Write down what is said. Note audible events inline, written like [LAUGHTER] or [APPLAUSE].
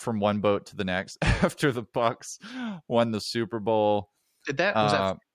from one boat to the next [LAUGHS] after the Bucs won the Super Bowl. Did that? Was uh, that